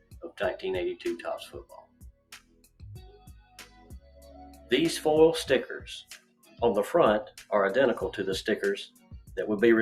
of 1982 Topps football. These foil stickers on the front are identical to the stickers that would be